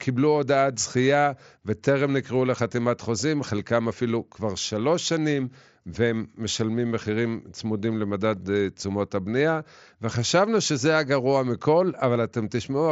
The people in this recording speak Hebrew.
שקיבלו הודעת זכייה וטרם נקראו לחתימת חוזים, חלקם אפילו כבר שלוש שנים, והם משלמים מחירים צמודים למדד uh, תשומות הבנייה. וחשבנו שזה הגרוע מכל, אבל אתם תשמעו